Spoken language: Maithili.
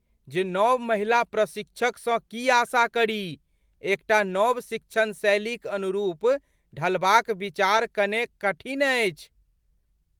जे नव महिला प्रशिक्षकसँ की आशा करी। एक टा नव शिक्षण शैलीक अनुरूप ढलबाक विचार कने कठिन अछि।